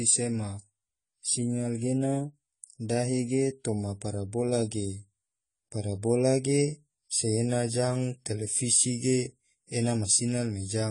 sema, sinyal gena dahe ge toma parabola ge, parabola ge se ena jang televisi ge ena ma sinyal mai jang,